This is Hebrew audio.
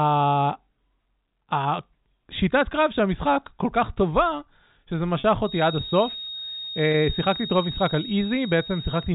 ה... השיטת קרב של המשחק כל כך טובה, שזה משך אותי עד הסוף. אה, שיחקתי את רוב משחק על איזי, בעצם שיחקתי